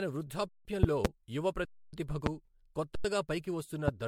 వృద్ధాప్యంలో యువ ప్రతిభకు, కొత్తగా పైకి వస్తున్న